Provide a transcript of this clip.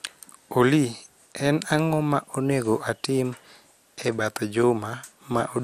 Olly, en ang'o ma onego atim e bath juma ma